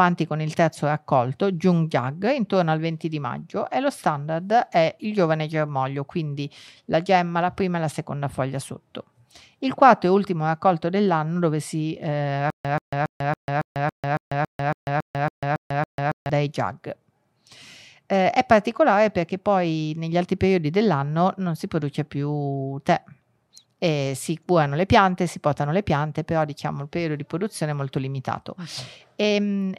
avanti con il terzo raccolto, Jungjag, intorno al 20 di maggio e lo standard è il giovane germoglio, quindi la gemma, la prima e la seconda foglia sotto. Il quarto e ultimo raccolto dell'anno, dove si eh, dai jug. Eh, è particolare perché poi negli altri periodi dell'anno non si produce più tè. E si curano le piante, si portano le piante, però diciamo il periodo di produzione è molto limitato. Ah, e, ehm,